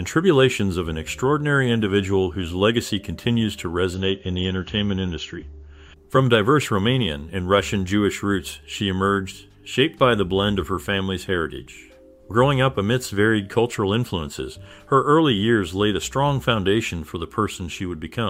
and tribulations of an extraordinary individual whose legacy continues to resonate in the entertainment industry. From diverse Romanian and Russian Jewish roots, she emerged, shaped by the blend of her family's heritage. Growing up amidst varied cultural influences, her early years laid a strong foundation for the person she would become.